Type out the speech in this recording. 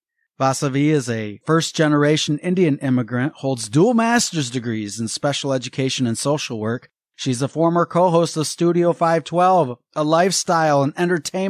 Vasavi is a first generation Indian immigrant, holds dual master's degrees in special education and social work, She's a former co host of Studio 512, a lifestyle and entertainment